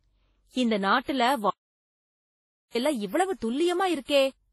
இந்த நாட்டுல எல்லாம் இவ்வளவு துல்லியமா இருக்கே!